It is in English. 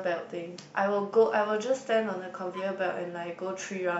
belt thing I will go I will just stand on the conveyor belt and I go three